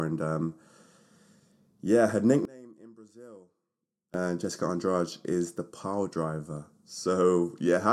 And um, yeah, her nickname in Brazil, uh, Jessica Andrade, is the power driver. So yeah, how